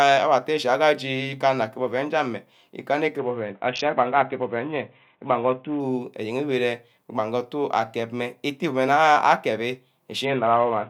ngaha abbeh efia ga aje kubor onor akep ouen meh jay meh ke anor ikeb ouen ashi banga akeb ouen nye mmang gee otu eyen weh ire, imang gee otu kep meh. iteh mana akebi ishineh inara wumah